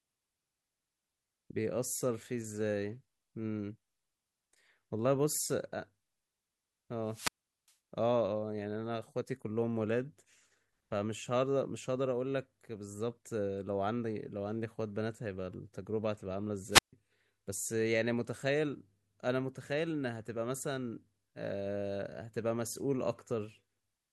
بيأثر فيه ازاي امم والله بص اه اه اه يعني انا اخواتي كلهم ولاد فمش هقدر مش هقدر اقول لك بالظبط آه، لو عندي لو عندي اخوات بنات هيبقى التجربة هتبقى عاملة ازاي بس يعني متخيل انا متخيل ان هتبقى مثلا آه هتبقى مسؤول اكتر